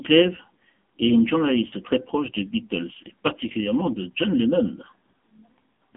Cleave est une journaliste très proche des Beatles, et particulièrement de John Lennon.